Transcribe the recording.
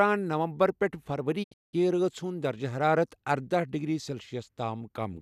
دوران نومبر پیٹھ فروری ہیکہِ راژ ہُنٛد دَرجہٕ حَرارَت ارداہ ڈگری سیلسیس تام کم